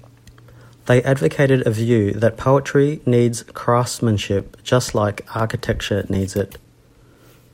They advocated a view that poetry needs craftsmanship just like architecture needs it.